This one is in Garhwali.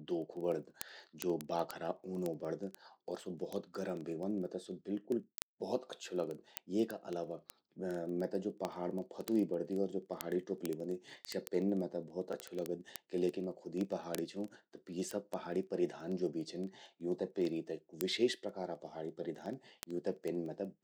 दोखु बणद, ज्वो बाखरा ऊनो बणद और स्वो भौत गरम भी व्हंद। मेते स्वो बिल्कुल भौत अच्छू लगद। येका अलावा मेते ज्वो पहाड़ मां फतुई बणदि, ज्वो पहाड़ि ट्वोपलि व्हंदि स्वो पेन भि मेते भौत अच्छू लगद किले कि मैं खुद ही पहाड़ि छू। त यि सब पहाड़ि परिधान ज्वो छिन, यूं ते पेरि ते, विशेष प्रकार पहाड़ी परिधान, यूंते पेन मैते